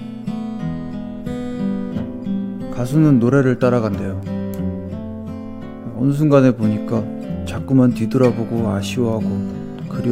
가수는 노래를 따라간대요. 어느 순간에 보니까 자꾸만 뒤돌아보고 아쉬워하고